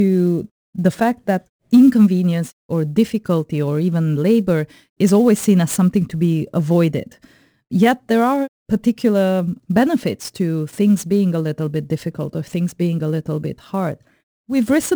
to the fact that inconvenience or difficulty or even labor is always seen as something to be avoided. Yet there are particular benefits to things being a little bit difficult or things being a little bit hard. We've recently